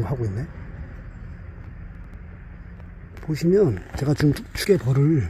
하고 있네 보시면 제가 지금 춥게 벌을